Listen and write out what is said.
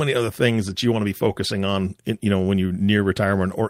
many other things that you want to be focusing on, in, you know, when you're near retirement or